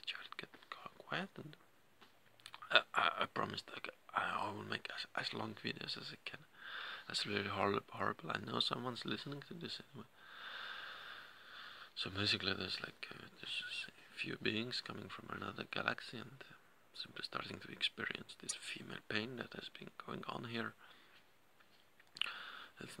child get quiet, and uh, I, I, I that I I will make as, as long videos as I can. That's really horrible, horrible. I know someone's listening to this anyway. So basically, there's like uh, there's a few beings coming from another galaxy and uh, simply starting to experience this female pain that has been going on here. It's